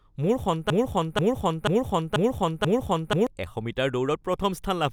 মোৰ সন্তান ১০০ মিটাৰ দৌৰত প্ৰথম স্থান